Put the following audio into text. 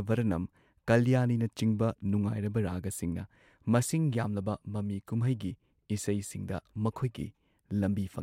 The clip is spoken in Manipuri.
ꯀꯜꯌꯥꯅꯤꯅꯆꯤꯡꯕ ꯅꯨꯉꯥꯏꯔꯕ ꯔꯥꯒꯁꯤꯡꯅ ꯃꯁꯤꯡ ꯌꯥꯝꯂꯕ ꯃꯃꯤ ꯀꯨꯝꯍꯩꯒꯤ ꯏꯁꯩꯁꯤꯡꯗ ꯃꯈꯣꯏꯒꯤ ꯂꯝꯕꯤ